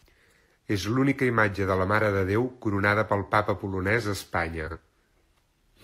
És l'única imatge de la Mare de Déu coronada pel Papa polonès a Espanya.